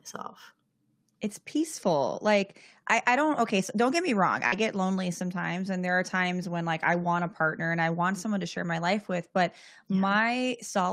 myself it's peaceful. Like I, I don't okay, so don't get me wrong. I get lonely sometimes and there are times when like I want a partner and I want someone to share my life with, but yeah. my